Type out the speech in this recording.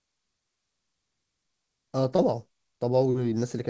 اه طبعا طبعا الناس اللي